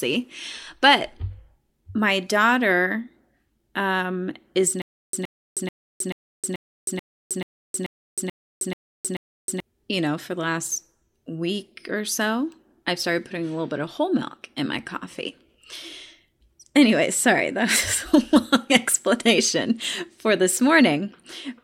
see. But my daughter um, is you know, for the last week or so, I've started putting a little bit of whole milk in my coffee. Anyway, sorry, that was a long explanation for this morning.